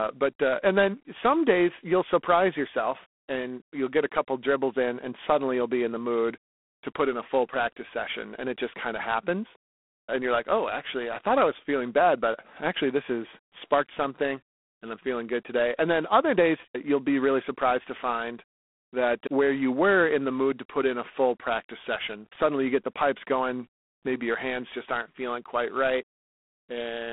but uh, and then some days you'll surprise yourself and you'll get a couple dribbles in, and suddenly you'll be in the mood to put in a full practice session and it just kind of mm-hmm. happens. And you're like, oh, actually, I thought I was feeling bad, but actually, this has sparked something and I'm feeling good today. And then other days, uh, you'll be really surprised to find that where you were in the mood to put in a full practice session, suddenly you get the pipes going. Maybe your hands just aren't feeling quite right. And